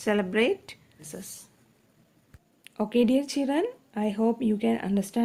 celebrate differences. Okay, dear children, I hope you can understand